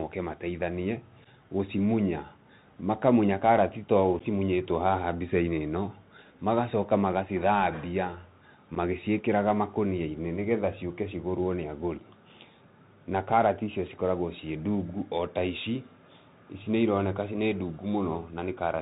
moke mateithanie gũcimunya. Makamunya karati to ũ cimunyĩtwo haha mbica-inĩ ĩ no, magacoka magacithambia magĩciĩkĩraga makũnia-inĩ, nĩgetha ciũke cigũrwo ni agũri. Na karati icio cikoragwo ciĩ ndungu o ta ici. Ici nĩ ironeka nĩ ndungu mũno na nĩ karati